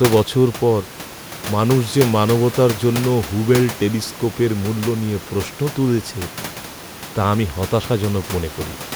বছর পর, মানুষ যে মানবতার জন্য হুবেল টেলিস্কোপের মূল্য নিয়ে প্রশ্ন তুলেছে, তা আমি হতাশাজনক মনে করি।